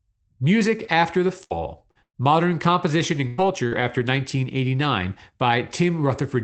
Music After the Fall. Modern Composition and Culture after 1989 by Tim Rutherford